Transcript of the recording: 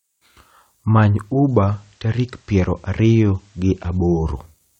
Many uber tarik piero ariyo gi aboro